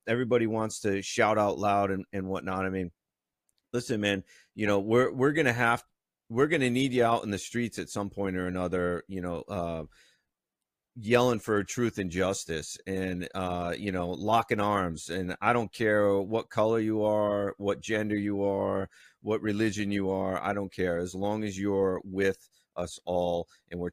everybody wants to shout out loud and, and whatnot i mean listen man you know we're we're gonna have we're gonna need you out in the streets at some point or another you know uh, yelling for truth and justice and uh you know locking arms and i don't care what color you are what gender you are what religion you are i don't care as long as you're with us all and we're